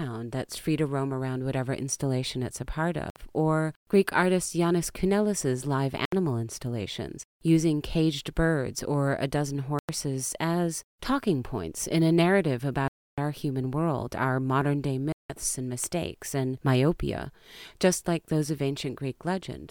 that's free to roam around whatever installation it's a part of, or Greek artist Jannis Kounellis's live animal installations, using caged birds or a dozen horses as talking points in a narrative about our human world, our modern day myths and mistakes and myopia, just like those of ancient Greek legend,